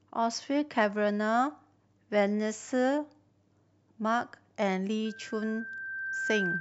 Cavenagh Vanessa Mark and Lee Choon Seng